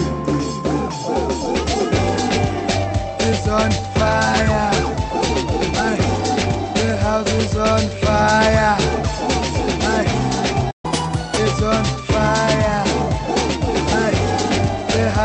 Five.